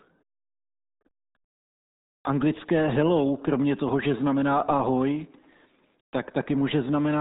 Anglické hello, kromě toho, že znamená ahoj, tak taky může znamenat